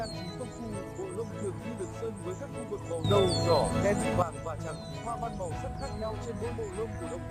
trang trí công phu bộ lông thường như được sơn với các khu vực màu nâu đỏ đen vàng và trắng hoa văn màu sắc khác nhau trên mỗi bộ lông của động